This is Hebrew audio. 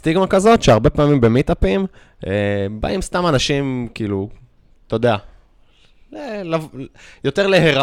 סטיגמה כזאת, שהרבה פעמים במיטאפים אה, באים סתם אנשים, כאילו, אתה יודע, אה, ל- יותר להיראות